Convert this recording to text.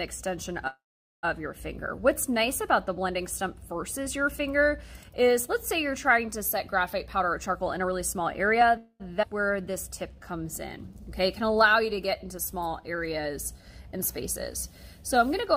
extension of your finger. What's nice about the blending stump versus your finger is let's say you're trying to set graphite powder or charcoal in a really small area. That's where this tip comes in. Okay, it can allow you to get into small areas and spaces. So I'm gonna go